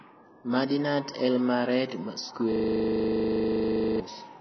Madinat al-Maared Square, Homs.